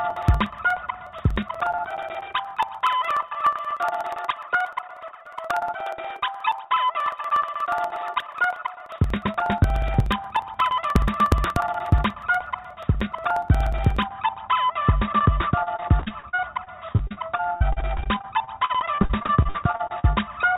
you